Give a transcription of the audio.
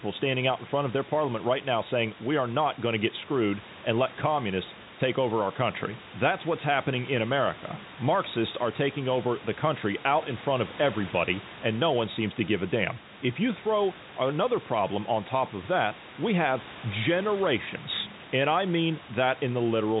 standing out in front of their parliament right now saying, We are not going to get screwed and let communists take over our country. That's what's happening in America. Marxists are taking over the country out in front of everybody, and no one seems to give a damn. If you throw another problem on top of that, we have generations. And I mean that in the literal